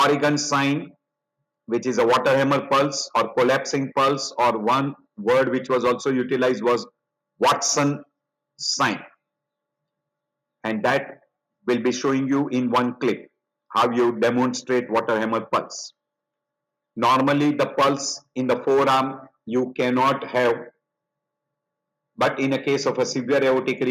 Corrigan sign, which is a water hammer pulse or collapsing pulse or one word which was also utilized was Watson sign. And that will be showing you in one clip how you demonstrate water hammer pulse. Normally the pulse in the forearm you cannot have but in a case of a severe aortic